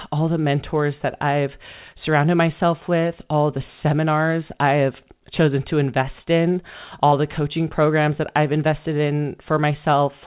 all the mentors that I've surrounded myself with, all the seminars I have chosen to invest in, all the coaching programs that I've invested in for myself